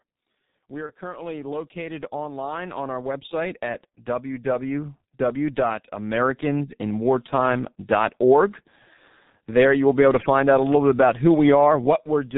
We are currently located online on our website at www.americansinwartime.org. There you will be able to find out a little bit about who we are, what we're